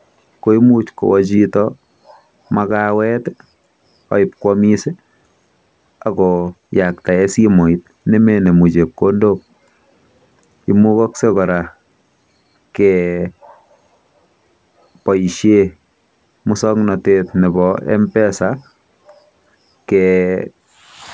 koimuch koboi chito magawet aipkoyomis ago yakta simoit konde chepkondok imukogse kora keboisien musognotet nebo mpesa keyalen